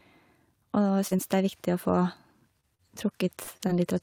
Og da hva jeg syns det er viktig å få trukket den